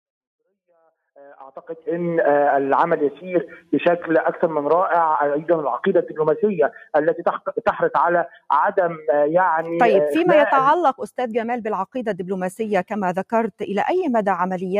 المصريه اعتقد ان العمل يسير بشكل اكثر من رائع ايضا العقيده الدبلوماسيه التي تحرص على عدم يعني طيب فيما يتعلق استاذ جمال بالعقيده الدبلوماسيه كما ذكرت إلى أي مدى عمليات